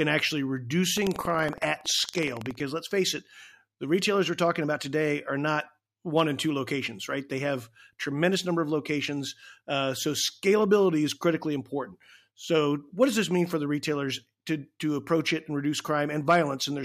in actually reducing crime at scale. Because let's face it, the retailers we're talking about today are not one and two locations, right? They have tremendous number of locations. Uh, so scalability is critically important. So what does this mean for the retailers to, to approach it and reduce crime and violence in their